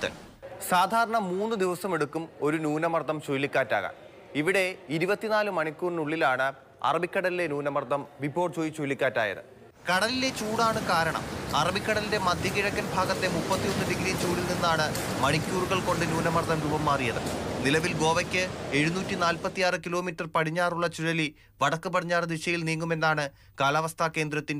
സാധാരണ മൂന്ന് ദിവസം എടുക്കും ഒരു ന്യൂനമർദ്ദം ചുഴലിക്കാറ്റാകാൻ ഇവിടെ ഇരുപത്തിനാല് മണിക്കൂറിനുള്ളിലാണ് അറബിക്കടലിലെ ന്യൂനമർദ്ദം ബിപോർ ചോയി ചുഴലിക്കാറ്റായത് കടലിലെ ചൂടാണ് കാരണം അറബിക്കടലിന്റെ മധ്യകിഴക്കൻ ഭാഗത്തെ മുപ്പത്തിയൊന്ന് ഡിഗ്രി ചൂടിൽ നിന്നാണ് മണിക്കൂറുകൾ കൊണ്ട് ന്യൂനമർദ്ദം രൂപം മാറിയത് നിലവിൽ ഗോവയ്ക്ക് എഴുന്നൂറ്റി നാൽപ്പത്തിയാറ് കിലോമീറ്റർ പടിഞ്ഞാറുള്ള ചുഴലി വടക്ക് പടിഞ്ഞാറ് ദിശയിൽ നീങ്ങുമെന്നാണ് കാലാവസ്ഥാ കേന്ദ്രത്തിന്റെ